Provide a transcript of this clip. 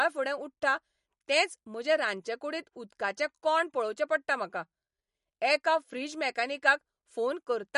सकाळफुडें उठ्ठा तेंच म्हजे रांदचेकूडींत उदकाचें कोंड पळोवचें पडटा म्हाका! एका फ्रिज मेकॅनिकाक फोन करतांच